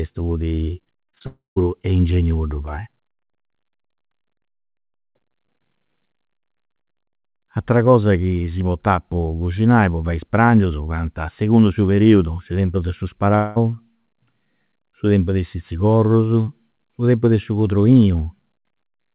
restu fut tzuccuru e ingegnu po ddu fai. ateras cosas chi si portat po coxinai po fai is prangius fuant a seconda de su periodu su tempu de su sparau, su tempus de i' sizigorrus, su tempu de su cordolinu,